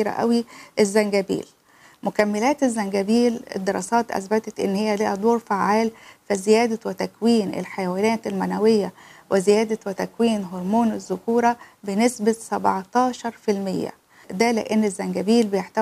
قوي الزنجبيل مكملات الزنجبيل الدراسات أثبتت أن هي لها دور فعال في زيادة وتكوين الحيوانات المنوية وزيادة وتكوين هرمون الذكورة بنسبة 17% ده لأن الزنجبيل بيحتوي